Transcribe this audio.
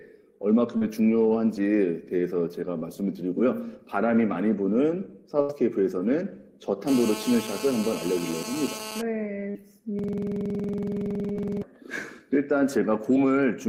얼마큼의 중요한지 대해서 제가 말씀을 드리고요. 바람이 많이 부는 사우스케이프에서는 저탄도로 치는 샷을 한번 알려드리려고 합니다. 네, 좋습니다. 일단 제가 공을